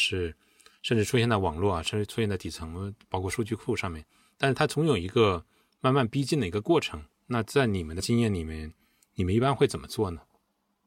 是甚至出现在网络啊，甚至出现在底层，包括数据库上面，但是它总有一个慢慢逼近的一个过程。那在你们经验里面，你们一般会怎么做呢？